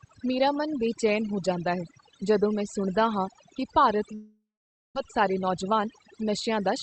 ਮੇਰਾ ਮਨ ਬੇਚੈਨ ਹੋ ਜਾਂਦਾ ਹੈ ਜਦੋਂ ਮੈਂ ਸੁਣਦਾ ਹਾਂ ਕਿ ਭਾਰਤ ਬਹੁਤ ਸਾਰੇ ਨੌਜਵਾਨ ਨਸ਼ਿਆਂ ਦਾ